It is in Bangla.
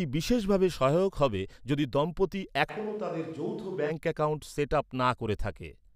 বিশেষভাবে সহায়ক হবে যদি দম্পতি এখনও তাদের যৌথ ব্যাঙ্ক অ্যাকাউন্ট সেট আপ না করে থাকে।